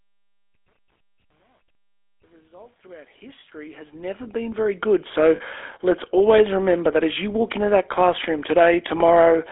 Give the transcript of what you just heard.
utopia. It's not. The result throughout history has never been very good. So let's always remember that as you walk into that classroom today, tomorrow,